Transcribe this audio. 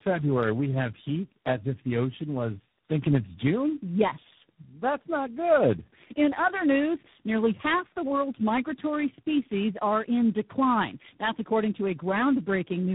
February, we have heat as if the ocean was thinking it's June? Yes. That's not good. In other news, nearly half the world's migratory species are in decline. That's according to a groundbreaking new